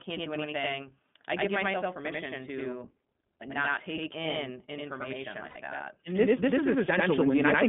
can't do anything, I give myself permission to not take in information like that. And this this is essential, Lindsay. And I think